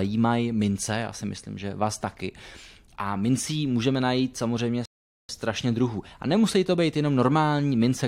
zajímají mince, já si myslím, že vás taky. A mincí můžeme najít samozřejmě strašně druhů. A nemusí to být jenom normální mince,